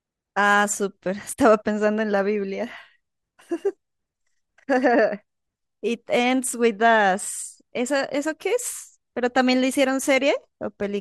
Ah, súper. Estaba pensando en la Biblia. It Ends With Us. ¿Eso, eso qué es? ¿Pero también le hicieron serie o